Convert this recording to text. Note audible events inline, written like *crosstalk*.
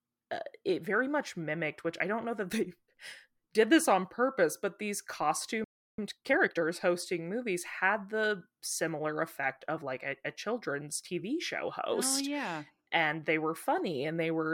uh, it very much mimicked, which I don't know that they *laughs* did this on purpose, but these costumed characters hosting movies had the similar effect of like a, a children's TV show oh, host. Oh yeah. And they were funny and they were,